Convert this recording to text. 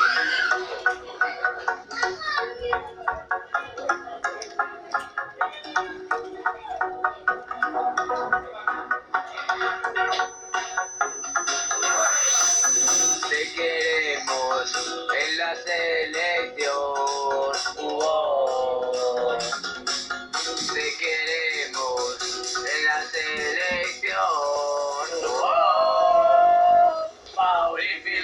queremos en la selección.